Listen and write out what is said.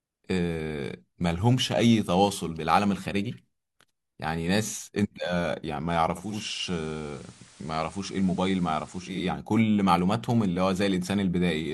آه، ملهمش اي تواصل بالعالم الخارجي يعني ناس انت آه، يعني ما يعرفوش آه، ما يعرفوش ايه الموبايل ما يعرفوش ايه يعني كل معلوماتهم اللي هو زي الانسان البدائي